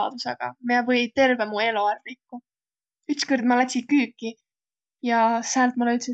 saladusõga, miä või terve mu elo ärq rikkuq. Ütskõrd ma lätsi küüki ja säält ma löüdse